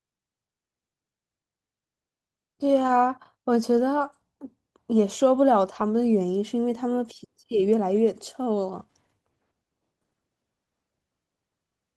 对呀，我觉得也说不了他们的原因，是因为他们的脾气也越来越臭了。